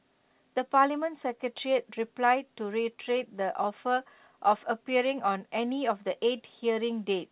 the parliament secretariat replied to reiterate the offer of appearing on any of the eight hearing dates